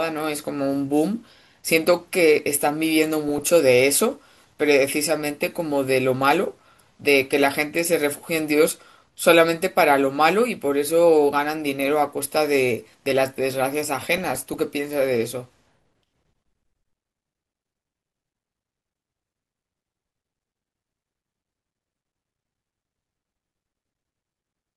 ¿no? Es como un boom Siento que están viviendo mucho de eso, precisamente como de lo malo, de que la gente se refugia en Dios solamente para lo malo y por eso ganan dinero a costa de, de las desgracias ajenas. ¿Tú qué piensas de eso?